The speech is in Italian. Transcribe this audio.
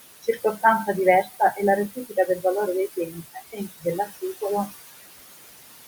Circostanza diversa è la rettifica del valore dei beni ai sensi dell'art.